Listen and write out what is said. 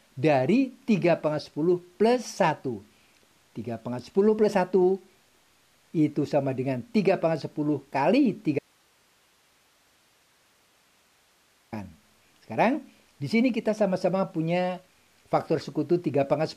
dari 3 pangkat 10 plus 1. 3 pangkat 10 plus 1 itu sama dengan 3 pangkat 10 kali 3 dijumlahkan. Sekarang di sini kita sama-sama punya faktor sekutu 3 pangkat